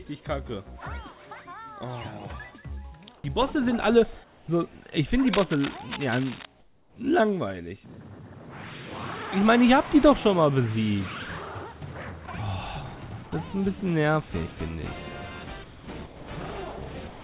richtig kacke. Oh. Die Bosse sind alle so... Ich finde die Bosse, ja, langweilig. Ich meine, ich habe die doch schon mal besiegt. Oh. Das ist ein bisschen nervig, finde ich.